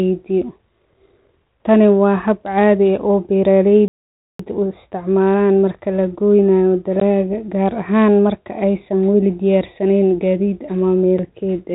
keediyo taani waa haab cadi ah oo biiray isticmaalaan mar kale goynayo dalaaga gaar ahaan marka aysan weli diyaarsaneyn gaadiid ama meelkeeda.